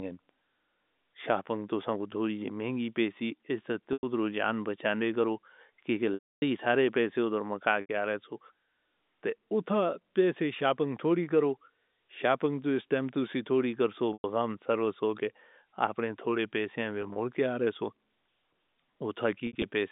شاپن تو سب تھوڑی مہنگی پیسی یہ سب جان بچانے کرو کیونکہ لاٹری سارے پیسے اُدھر مَکا کے آ رہے سو اُٹھ پیسے شاپن تھوڑی کرو شاپن تو اِس ٹائم تُسی تھوڑی کرو سو بھگوان سرو سو کے اپنے تھوڑے پیسے ہیں او مُڑ کے آ رہے سو۔ او تھکی کے پیسے